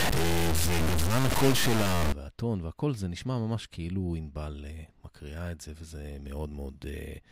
וגוון הקול שלה והטון והכל, זה נשמע ממש כאילו ענבל מקריאה את זה, וזה מאוד מאוד...